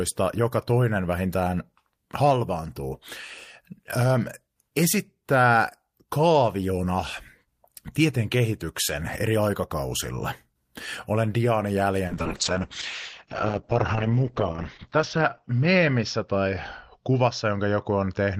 joka toinen vähintään halvaantuu. ähm, esittää kaaviona tieteen kehityksen eri aikakausilla. Olen Diani jäljentänyt sen parhaani mukaan. Tässä meemissä tai kuvassa, jonka joku on tehnyt